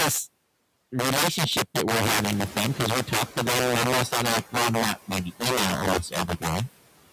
this relationship that we're having with them because we talk to them almost on a well not maybe email almost every day